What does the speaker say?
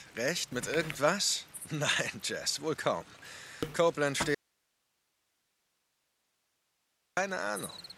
Recht mit irgendwas? Nein, Jess, wohl kaum. Copeland steht keine Ahnung.